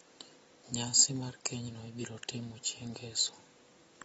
Nyasi mar kenyno ibiro timo chieng ngeso.